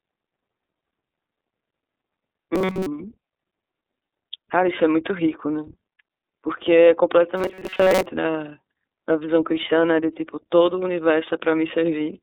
Uhum. Cara, isso é muito rico, né? Porque é completamente diferente da, da visão cristã, né? De tipo, todo o universo é para me servir,